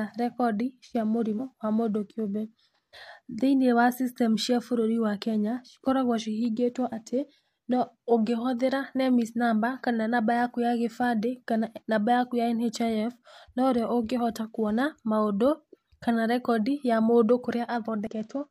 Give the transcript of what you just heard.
rekondi cia mũrimũ wa mũndũ kĩũmbe. Thĩiniĩ wa system cia bũrũri wa Kenya cikoragwo cihingĩtwo atĩ ũngĩhũthĩra NEMIS namba kana namba yaku ya gĩbandĩ kana namba yaku ya NHIF no we ũngĩhota kuona maũndũ kana rekondi ya mũndũ kũrĩa athondeketwo